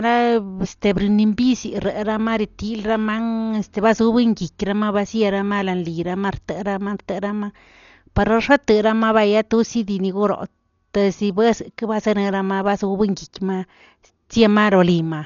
este bilimbín zierraꞌramarriꞌti raman bazonguenguikrə masyiera malanlira marteran marteranma para xoteran mayantub zidinigoroꞌ. tesibuezə kebazenera masbuenguyikuk tianmarolinmaꞌ.